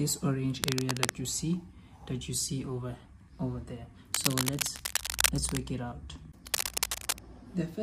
this orange area that you see, that you see over, over there. So let's, let's work it out. The first